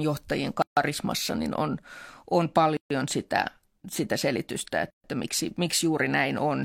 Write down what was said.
johtajien karismassa niin on, on paljon sitä, sitä selitystä, että miksi, miksi juuri näin on.